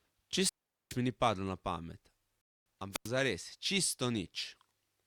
mi ni padlo na pamet, ampak zares čisto nič.